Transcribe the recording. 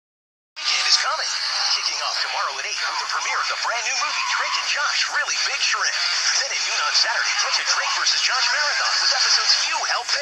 kicking off tomorrow at 8 with the premiere of the brand new movie Drake and Josh Really Big Shrimp. Then at noon on Saturday, catch a Drake vs. Josh marathon with episodes you help